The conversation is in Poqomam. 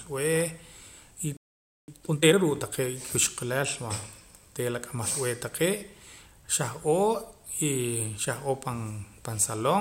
k'amalb'ee y onteera ruu' taqee' kixqaleel onteera la k'amalb'ee taqee' xahoo y xahoo pan salón